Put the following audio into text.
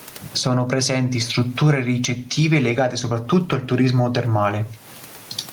Sono presenti strutture ricettive legate soprattutto al turismo termale.